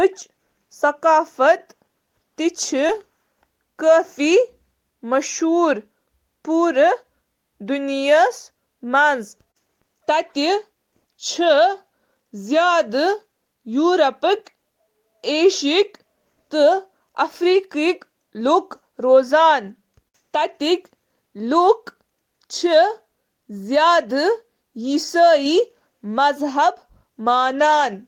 واریاہ ثقافتن ہنٛد اکھ خوبصورت مرکب پیش کران بشمول انکا، ہسپانوی نوآبادیاتی نظام تہٕ مقأمی ایمیزونین - تہٕ امیک نتیجہٕ چُھ اکھ یُتھ ملک یُس مجموعی طورس پیٹھ رنگین، دوستانہ تہٕ فطرتس سۭتۍ واریاہ جُڑتھ چُھ۔